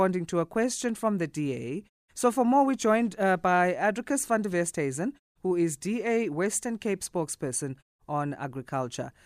responding to a question from the DA. So for more, we're joined uh, by Adricus van der Westhuizen, who is DA Western Cape spokesperson on agriculture.